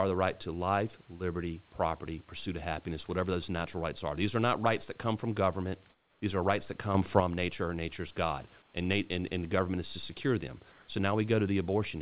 the right to life, liberty, property, pursuit of happiness, whatever those natural rights are. These are not rights that come from government. These are rights that come from nature or nature's God, and, and, and the government is to secure them. So now we go to the abortion